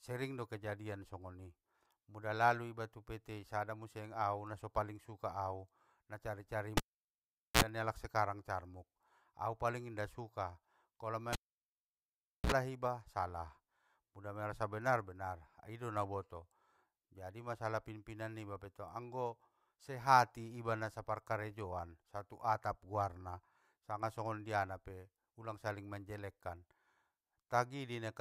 sering do kejadian songoni, muda lalu iba tu pt i sada muse au, naso paling suka au nacari cari ni alak sekarang carmuk, au paling inda suka, kolo memang salah iba, salah! Pula merasa benar, benar! I do nauboto. Jadi masalah pinpinan niba pettong, anggo sehati iba na sa parkarejoan, satu atap guarna, sanga songondiana pe ulang saling manjelekkan, tagi dei